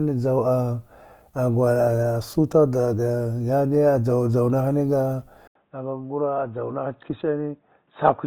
jau gwal a suta da daa yade jau da jau nah ni ga a ga gura a jau nah ni chki sani sakwit